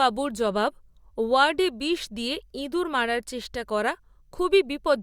জবাব, ওয়ার্ডে বিষ দিয়ে ইঁদুর মারার চেষ্টা করা, খুবই